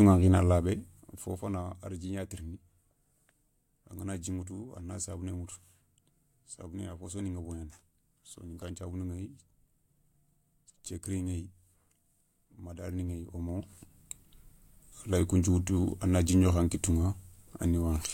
ηankhi i na labé fofona a da dji gna tirindi, angana dji ηutu a na sabouné ηutu sabounéηa a fassoni ngobo gnani, soninka sabouné ηéyi, thiékiri ηéyi, madar ni ηéye omo, a layi kounthiou woutou a na dji ndiokha nkitou ηa, a ni wankhi.